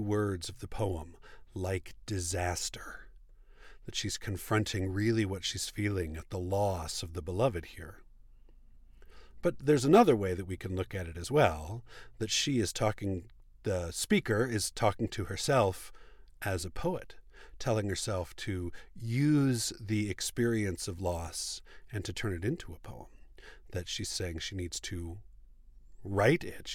words of the poem, like disaster. That she's confronting really what she's feeling at the loss of the beloved here. But there's another way that we can look at it as well that she is talking, the speaker is talking to herself as a poet, telling herself to use the experience of loss and to turn it into a poem. That she's saying she needs to write it. She